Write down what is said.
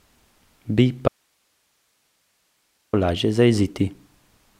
Bi pa lažje zajeziti.